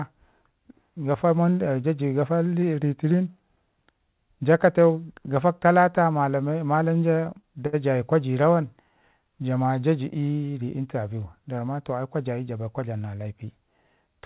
gafa modoy kafa rəterin ja kateu, gafa talata malame malam ja da jayi kwa ji rawan? Ja ma ja ju ii ri interview, ma toh ai kwajayu ja bai kwa dlam na laipi.